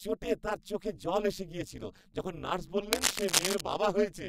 চোটে তার চোখে জল এসে গিয়েছিলো যখন নার্স বললেন সে মেয়ের বাবা হয়েছে।